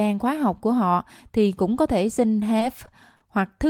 gian khóa học của họ thì cũng có thể xin have hoặc thứ